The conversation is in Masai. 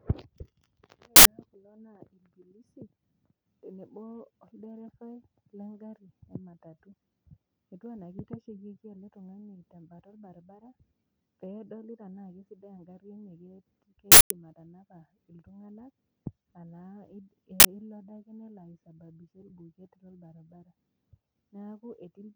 Ore naa kulo naa irpolisi obo wolderefai lengari e matatu, etiu ana kitashieyieki ele tungani tenkalo orbaribara pedoli anaa kesidai engari enye peenap iltunganak pemelo ake nelo aisababisha orbuket lorbaribara, neaku etii